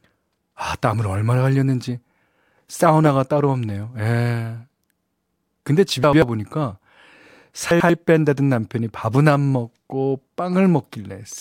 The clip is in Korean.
아 땀을 얼마나 흘렸는지 사우나가 따로 없네요. 예. 근데 집에 와 보니까 살 뺀다던 남편이 밥은 안 먹고 빵을 먹길래